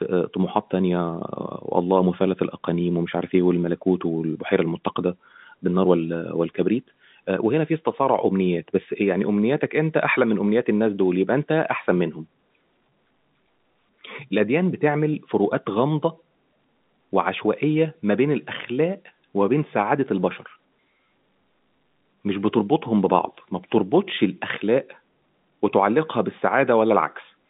آه، طموحات تانية آه، والله مثلث الاقانيم ومش عارف ايه والملكوت والبحيره المتقده بالنار والكبريت وهنا في استطلاع امنيات بس يعني امنياتك انت احلى من امنيات الناس دول يبقى انت احسن منهم الاديان بتعمل فروقات غامضه وعشوائيه ما بين الاخلاق وبين سعاده البشر مش بتربطهم ببعض ما بتربطش الاخلاق وتعلقها بالسعاده ولا العكس